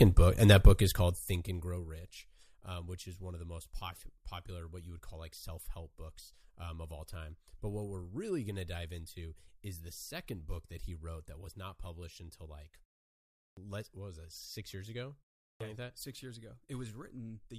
book, and that book is called Think and Grow Rich, um, which is one of the most pop- popular, what you would call like self help books um, of all time. But what we're really going to dive into is the second book that he wrote that was not published until like, what was it, six years ago? Something yeah, like that? Six years ago. It was written the